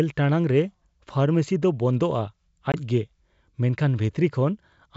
᱑᱐ ᱴᱟᱲᱟᱝ ᱨᱮ ᱯᱷᱟᱨᱢᱮᱥᱤ ᱫᱚ ᱵᱚᱱᱫᱚᱜᱼᱟ, ᱟᱡᱜᱮ ᱾ ᱢᱮᱱᱠᱷᱟᱱ ᱵᱷᱤᱛᱨᱤ ᱠᱷᱚᱱ